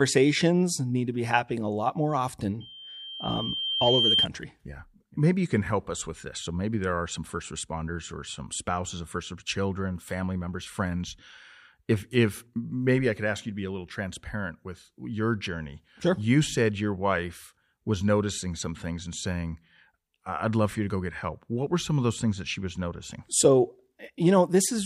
conversations need to be happening a lot more often um, all over the country. Yeah. Maybe you can help us with this. So maybe there are some first responders or some spouses of first children, family members, friends if if maybe I could ask you to be a little transparent with your journey. Sure. You said your wife was noticing some things and saying, I'd love for you to go get help. What were some of those things that she was noticing? So, you know, this is